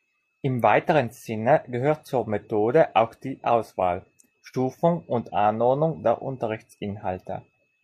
Im weiteren Sinne gehört zur „Methode“ auch die "Auswahl, Stufung und Anordnung der Unterrichtsinhalte".